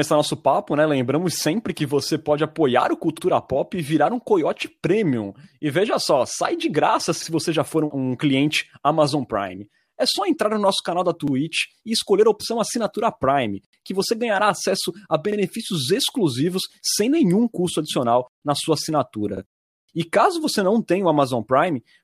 começar nosso papo, né, lembramos sempre que você pode apoiar o Cultura Pop e virar um Coyote Premium. E veja só, sai de graça se você já for um cliente Amazon Prime. É só entrar no nosso canal da Twitch e escolher a opção Assinatura Prime, que você ganhará acesso a benefícios exclusivos sem nenhum custo adicional na sua assinatura. E caso você não tenha o Amazon Prime,